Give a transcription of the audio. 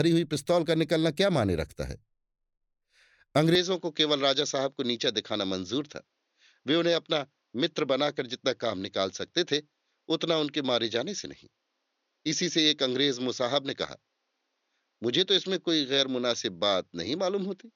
भरी हुई पिस्तौल का निकलना क्या माने रखता है अंग्रेजों को केवल राजा साहब को नीचा दिखाना मंजूर था वे उन्हें अपना मित्र बनाकर जितना काम निकाल सकते थे उतना उनके मारे जाने से नहीं इसी से एक अंग्रेज मुसाहब ने कहा मुझे तो इसमें कोई गैर मुनासिब बात नहीं मालूम होती